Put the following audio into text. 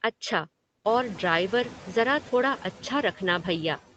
अच्छा, और ड्राइवर ज़रा थोड़ा अच्छा रखना भैया।